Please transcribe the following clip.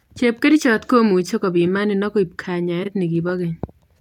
Chepkerichot komuche kopimanin ako koib kanyaet nikibo keny